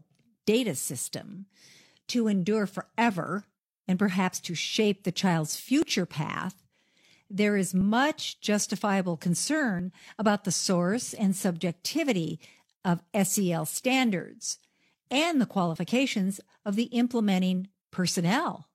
data system, to endure forever and perhaps to shape the child's future path, there is much justifiable concern about the source and subjectivity of SEL standards and the qualifications of the implementing personnel.